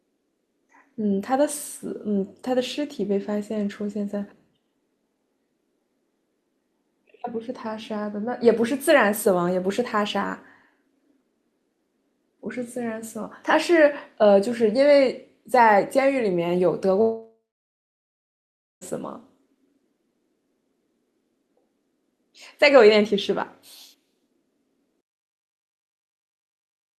嗯，他的死，嗯，他的尸体被发现出现在，他不是他杀的，那也不是自然死亡，也不是他杀，不是自然死亡，他是呃，就是因为在监狱里面有得过死吗？再给我一点提示吧。